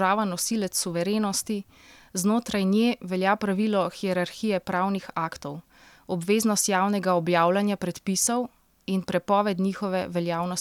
država nosilec suverenosti, znotraj nje velja pravilo hierarhije pravnih aktov, obveznost javnega objavljanja predpisov in prepoved njihove veljavnosti